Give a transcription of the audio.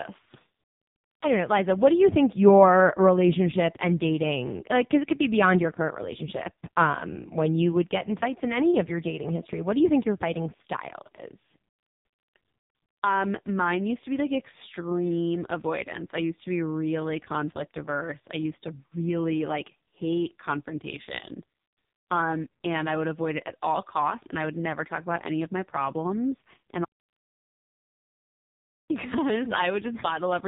this? I don't know, Liza. What do you think your relationship and dating like? Because it could be beyond your current relationship. Um, when you would get in fights in any of your dating history, what do you think your fighting style is? Um, mine used to be like extreme avoidance. I used to be really conflict averse. I used to really like hate confrontation. Um, and I would avoid it at all costs. And I would never talk about any of my problems. And because I would just bottle